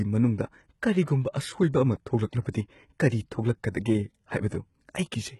ꯃꯅꯨꯡꯗ ꯀꯔꯤꯒꯨꯝꯕ ꯑꯁꯣꯏꯕ ꯑꯃ ꯊꯣꯛꯂꯛꯂꯕꯗꯤ ꯀꯔꯤ ꯊꯣꯛꯂꯛꯀꯗꯒꯦ ꯍꯥꯏꯕꯗꯨ ꯑꯩ ꯀꯤꯖꯩ꯫